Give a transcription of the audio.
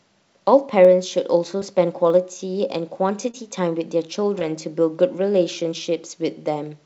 all parents should also spend quality and quantity time with their children to build good relationships with them